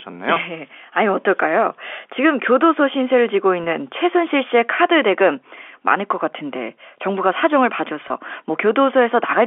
이러셨네요. 예. 아니, 어떨까요? 지금 교도소 신세를 지고 있는 최순실 씨의 카드 대금 많을 것 같은데 정부가 사정을 봐줘서 뭐 교도소에서 나갈